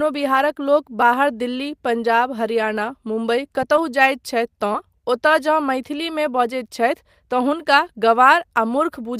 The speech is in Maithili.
बिहारक लोक बाहर दिल्ली, पञ्जाब, हरियाणा, मुम्बई कतहुँ जाइत छथि तँ ओतय जँ मैथिलीमे बजैत छथि तँ हुनका गँवार आ मुर्ख